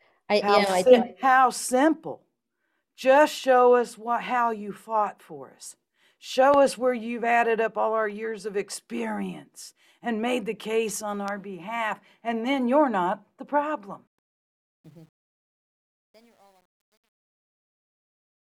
I, how, you know, I think- how simple. Just show us what, how you fought for us. Show us where you've added up all our years of experience and made the case on our behalf, and then you're not the problem. Mm-hmm. Then you're all on. Then you're all on the same side,